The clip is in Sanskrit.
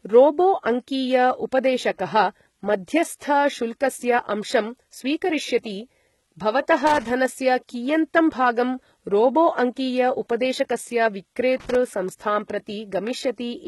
रोबो अङ्कीय उपदेशकः मध्यस्थशुल्कस्य अंशं स्वीकरिष्यति, भवतः धनस्य कियन्तं भागं रोबो अङ्कीय उपदेशकस्य विक्रेतृ संस्थां प्रति गमिष्यति